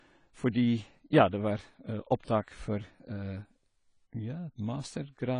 Fordi, ja, det var opptak for, ja, en mastergrad,